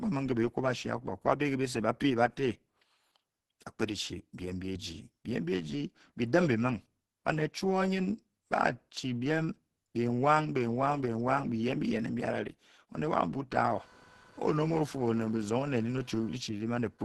mu ekwabashi ba'bi bise ba'pee bc ti ba kpet e-chi biem nbi eji biem eji bi dim bi mung baned chuo'nyn ba'chi biem nyn bewang bewang beyen-beyene nbi adare oned wa mbu tawo oned omu ofu diʒung oned ndim di n-an ekpu